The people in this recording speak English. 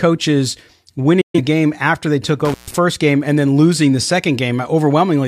coaches winning game after they took first game and then losing the second game. Overwhelmingly,